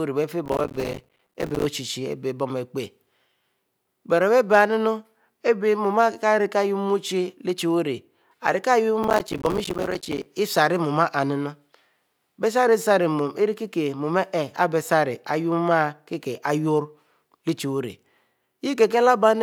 buri, bie ochie abiebon beieh pie, bierepe. abiehnnu abieh mu arieh kieh ayumuro muchie kieh yurri leh ichieure arikieh yurro mu chiee bon bieure che mu arieh isarieh saro, isaromu arikie mu arikieh mu ariwuleh chie wurie ikielehkieh